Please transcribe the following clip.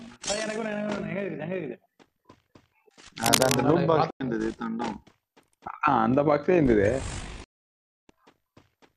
எனக்கு எங்க இருக்குது அந்த லூட் பாக்ஸ்ல இருந்தது தண்டம் அந்த பாக்ஸ்ல இருந்தது